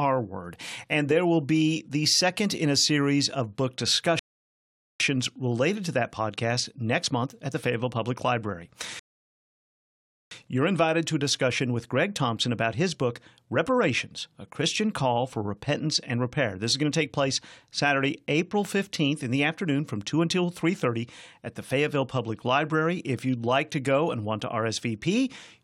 R Word, and there will be the second in a series of book discussions related to that podcast next month at the Fayetteville Public Library. You're invited to a discussion with Greg Thompson about his book, Reparations, a Christian call for repentance and repair. This is going to take place Saturday, April 15th in the afternoon from 2 until 3:30 at the Fayetteville Public Library. If you'd like to go and want to RSVP,